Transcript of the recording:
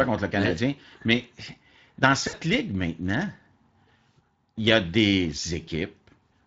contre le Canadien. Mais dans cette ligue maintenant, il y a des équipes